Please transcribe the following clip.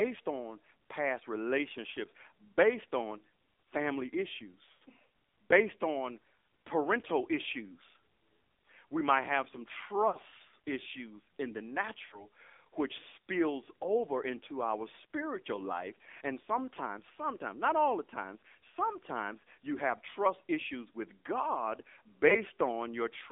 based on past relationships, based on family issues, based on parental issues. We might have some trust issues in the natural, which spills over into our spiritual life. And sometimes, sometimes, not all the times, sometimes you have trust issues with God based on your